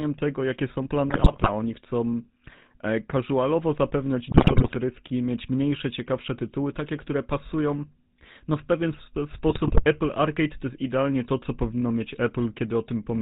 tego, jakie są plany Apple'a. Oni chcą E, casualowo zapewniać dużo rozrywki, mieć mniejsze, ciekawsze tytuły, takie, które pasują. No, w pewien sp- sposób Apple Arcade to jest idealnie to, co powinno mieć Apple, kiedy o tym